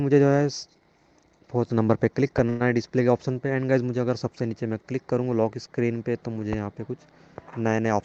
मुझे जो है फोर्थ नंबर पे क्लिक करना है डिस्प्ले के ऑप्शन पे एंड गाइस मुझे अगर सबसे नीचे मैं क्लिक करूँगा लॉक स्क्रीन पर तो मुझे यहाँ पे कुछ नए नए ऑप्शन